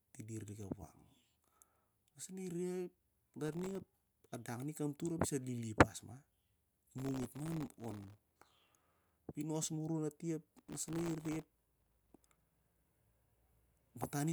tidir lik ep wak na sa i re lar ning ap a dang ming i re ap i lili pas ma i mung it ma oni nos muii ati ap na sa i re ap matau i